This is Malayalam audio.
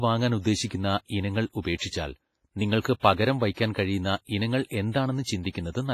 വാങ്ങാൻ ഉദ്ദേശിക്കുന്ന ഇനങ്ങൾ ഉപേക്ഷിച്ചാൽ നിങ്ങൾക്ക് പകരം വയ്ക്കാൻ കഴിയുന്ന ഇനങ്ങൾ എന്താണെന്ന് ചിന്തിക്കുന്നത്